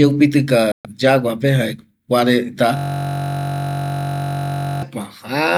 oyeupitika yaguape jaeko kuareta iñakua